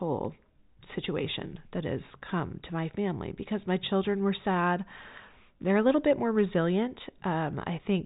whole situation that has come to my family because my children were sad. They're a little bit more resilient. Um, I think